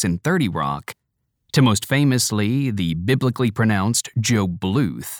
in 30 Rock, to most famously the biblically pronounced Gob Bluth